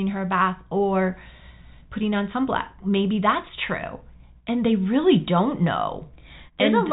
her a bath or putting on sunblock. Maybe that's true. And they really don't know. There's and, a